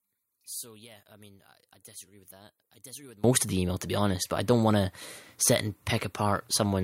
so yeah, I mean, I, I, disagree with that. I disagree with most of the email, to be honest. But I don't want to sit and pick apart